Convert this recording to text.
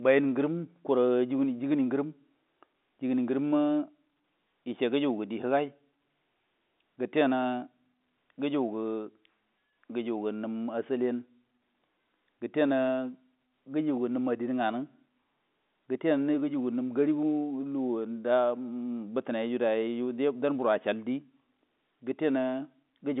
bayin ngrim kueo juguwi ngrim jigui ngrim ma ece jugu di higai kettani gejuge, gejuge nun asaliyen kelle ki jugun num addin nga dan kelli gujuga num garibun lu bitinai ayu dairi acal diy, kettene guyige